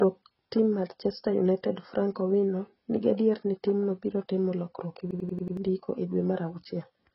tim mar Manichester Uniited Franik owino nii gadier nii timno biro timo lokruok e nidiko e dwe mar achiel.